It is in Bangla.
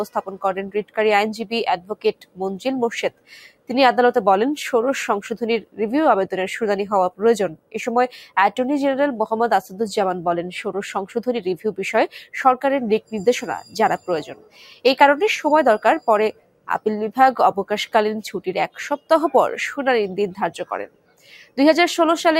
উপস্থাপন করেন রিটকারী আইনজীবী অ্যাডভোকেট মঞ্জিল মোর্শেদ তিনি আদালতে বলেন ষোড়শ সংশোধনীর রিভিউ আবেদনের শুনানি হওয়া প্রয়োজন এ সময় অ্যাটর্নি জেনারেল মোহাম্মদ আসাদুজ্জামান বলেন ষোড়শ সংশোধনী রিভিউ বিষয়ে সরকারের দিক নির্দেশনা জানা প্রয়োজন এই কারণে সময় দরকার পরে আপিল বিভাগ অবকাশকালীন ছুটির এক সপ্তাহ পর শুনানির দিন ধার্য করেন দুই সালের